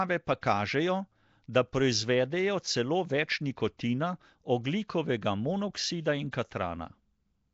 pa kažejo, da proizvedejo celo več nikotina, ogljikovega monoksida in katrana.